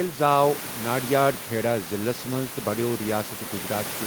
زٲو ناڈیاڈ، کھیڑا ضِلعس منٛز، تہٕ بَڑیو ریاست گجرات کِس